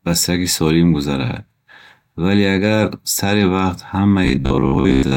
ба саги солим гузарад. вале агар сари вақт ҳамаи доруҳои